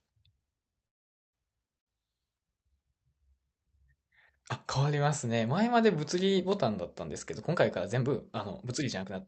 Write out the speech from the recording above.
あ、変わりますね。前まで物理ボタンだったんですけど、今回から全部、あの、物理じゃなくなっ